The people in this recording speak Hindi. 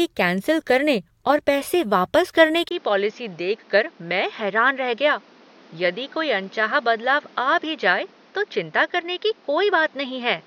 की कैंसिल करने और पैसे वापस करने की पॉलिसी देख कर मैं हैरान रह गया। यदि कोई अनचाहा बदलाव आ भी जाए तो चिंता करने की कोई बात नहीं है।